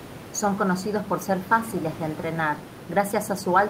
Son conocidos por ser fáciles de entrenar, gracias a su